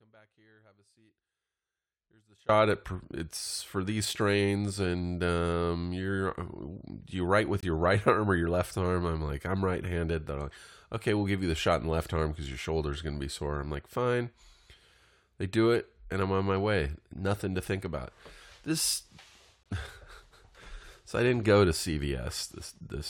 shot. At, it's for these strains, and um, you're uh, you write with your right arm or your left arm." I'm like, "I'm right-handed." They're like, "Okay, we'll give you the shot in the left arm because your shoulder's gonna be sore." I'm like, "Fine." They do it, and I'm on my way. Nothing to think about. This. So I didn't go to CVS this this